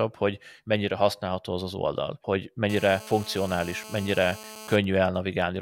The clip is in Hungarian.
hogy mennyire használható az az oldal, hogy mennyire funkcionális, mennyire könnyű elnavigálni